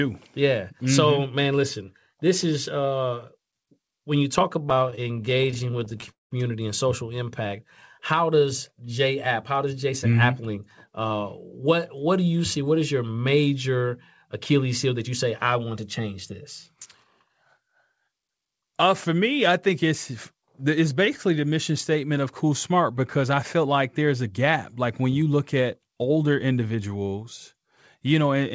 do. Yeah. Mm-hmm. So, man, listen, this is uh, when you talk about engaging with the community and social impact, how does J App, how does Jason mm-hmm. Appling, uh, what what do you see? What is your major Achilles heel that you say I want to change this? Uh, for me, I think it's it's basically the mission statement of Cool Smart because I felt like there's a gap. Like when you look at older individuals, you know, and,